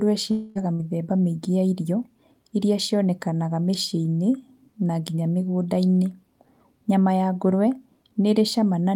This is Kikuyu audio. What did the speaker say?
cirĩaga mĩthemba mĩingĩ ya irio, iria cionekanaga mĩci-ĩinĩ na nginya mĩgũnda-inĩ. Nyama ya ngũrũwe nĩrĩ cama na